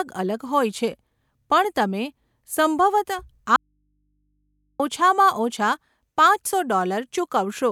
અલગ હોય છે પણ તમે સંભવત ઓછામાં ઓછા પાંચસો ડૉલર ચૂકવશો.